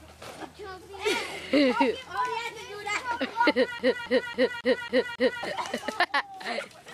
had to do that.